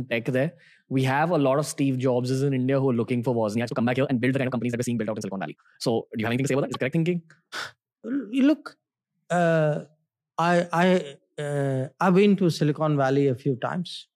tech there. We have a lot of Steve Jobses in India who are looking for Wozniaks to come back here and build the kind of companies that we're seeing built out in Silicon Valley. So, do you have anything to say about that? Is that correct thinking? Look, uh, I I uh, I've been to Silicon Valley a few times.